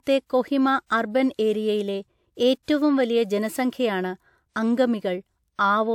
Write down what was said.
Kohima urban ഏരിയയിലെ ഏറ്റവും വലിയ ജനസംഖ്യയാണ് അംഗമികൾ, ആവോസ്,